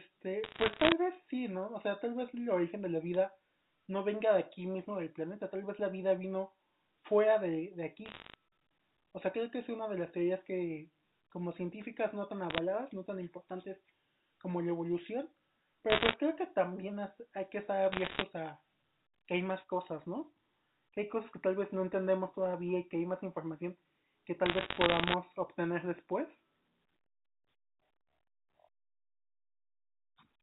Este, pues tal vez sí, ¿no? O sea, tal vez el origen de la vida no venga de aquí mismo del planeta, tal vez la vida vino fuera de, de aquí. O sea, creo que es una de las teorías que, como científicas, no tan avaladas, no tan importantes como la evolución, pero pues creo que también has- hay que estar abiertos a que hay más cosas, ¿no? Que hay cosas que tal vez no entendemos todavía y que hay más información que tal vez podamos obtener después.